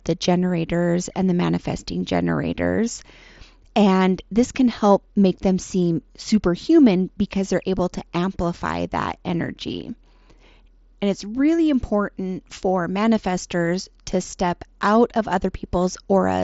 the generators and the manifesting generators. And this can help make them seem superhuman because they're able to amplify that energy. And it's really important for manifestors to step out of other people's auras